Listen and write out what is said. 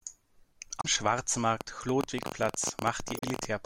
Schwarzmarkt Chlodwigplatz macht die